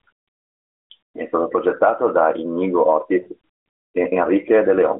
È stato progettato da Iñigo Ortiz e Enrique de León.